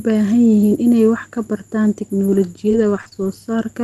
baahan yihiin inay wax ka bartaan tignoolajiyada wax soo saarka